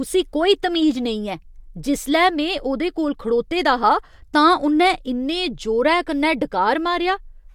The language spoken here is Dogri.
उस्सी कोई तमीज नेईं ऐ। जिसलै में उ'दे कोल खड़ोते दा हा तां उन्नै इन्ने जोरै कन्नै डकार मारेआ,